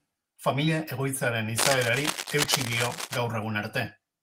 familia-egoitzaren izaerari eutsi dio gaur egun arte.